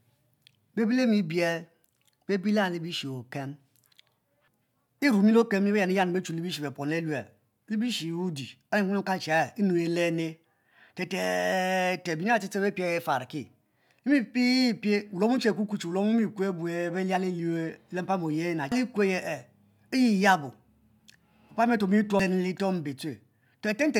Bebie lemi biel, bebiela le bishi okem be yaniyi echu befom leluel le bishi adi ayi nkalo che enu lene te le e e biyin abia bi pie bifaki, bi mi piepie wulom wuche kuku abu wokue abu belalilie le mpam oye li kue aye eyi yabo, apami a tuom yi wa litoh mbo lue te te nten